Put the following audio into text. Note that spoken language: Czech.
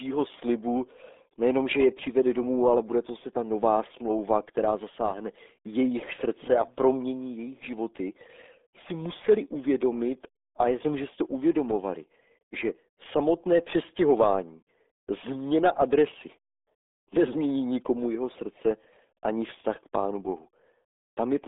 slibu, nejenom, že je přivede domů, ale bude to se ta nová smlouva, která zasáhne jejich srdce a promění jejich životy, si museli uvědomit, a je zřejmé, že si to uvědomovali, že samotné přestěhování, změna adresy nezmění nikomu jeho srdce ani vztah k Pánu Bohu. Tam je